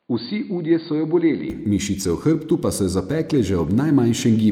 Vsi udje so jo boleli, mišice v hrbtu pa so jo zapekle že ob najmanjšem